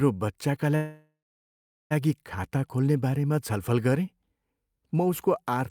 बच्चाका लागि खाता खोल्ने बारेमा छलफल गरेँ, म उसको